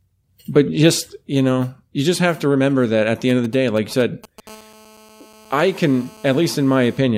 but just you know, you just have to remember that at the end of the day, like you said, I can, at least in my opinion,